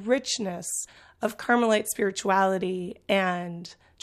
richness of Carmelite spirituality and